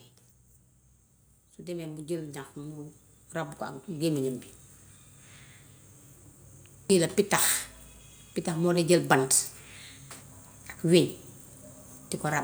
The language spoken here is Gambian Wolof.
Su deme ba jël nax mi ràbb ko ak gémminam bi. Lii la pittax. Pittax moo de jël bant ak hëñ di ko ràbbe.